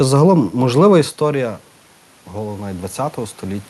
загалом можлива історія головна ХХ століття